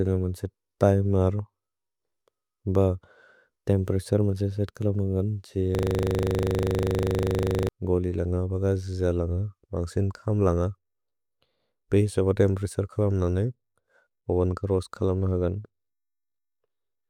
कलम्नौ। नन्ग् सिन् कम् लन्ग, बि सबव् तेम्प्रेस कलम्नौ नि ओवन् क रोस् कलम्नौ अगन्।